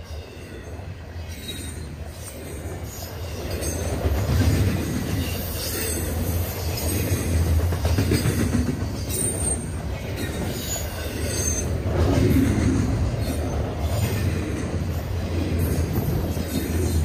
Thank you.